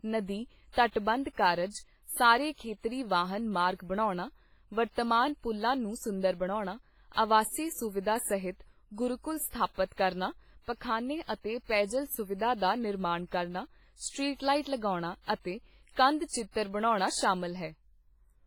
ਨਦੀ ਤਟਬੰਧ ਕਾਰਜ, ਸਾਰੇ ਖੇਤਰੀ ਵਾਹਨ ਮਾਰਗ ਬਣਾਉਣਾ, ਵਰਤਮਾਨ ਪੁਲ਼ਾਂ ਨੂੰ ਸੁੰਦਰ ਬਣਾਉਣਾ, ਆਵਾਸੀ ਸੁਵਿਧਾ ਸਹਿਤ ਗੁਰੂਕੁਲ ਸਥਾਪਤ ਕਰਨਾ, ਪਖਾਨੇ ਅਤੇ ਪੇਯਜਲ ਸੁਵਿਧਾ ਦਾ ਨਿਰਮਾਣ ਕਰਨਾ, ਸਟ੍ਰੀਟ ਲਾਈਟ ਲਗਾਉਣਾ ਅਤੇ ਕੰਧ ਚਿੱਤਰ ਬਣਾਉਣਾ ਸ਼ਾਮਿਲ ਹੈ।